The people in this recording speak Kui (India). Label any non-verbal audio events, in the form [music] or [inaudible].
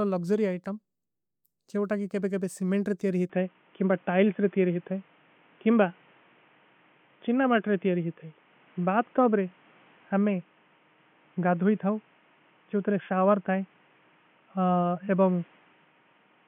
ମେଂ luxury item ଚେଵଟା କୀ କୈପେ କୈପେ। ସିମେଂଟ ରେ ତ୍ଯାରୀ ହୀତା ହୈ କିମ୍ବା ଟାଇଲ୍ସ ରେ ତ୍ଯାରୀ ହୀତା ହୈ କିମ୍ବା। ଚିନ୍ନା ମାଟ ରେ ତ୍ଯାରୀ ହୀତା ହୈ ବାଥଟୋବ ରେ ହମେଂ ଗାଧଵୀ ଥାଓ ଜୋ ତରେ। ଶାଵର [hesitation] ଥାଏ ଏବଂ